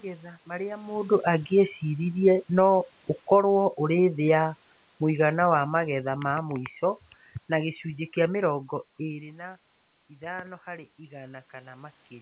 magetha marĩa mũndũ angĩaciarire no ũkorũo ũrĩ thĩ ya mũigana wa magetha ma mũico na gĩcunjĩ kĩa mĩrongo ĩrĩ na ĩtano harĩ igana kana makĩria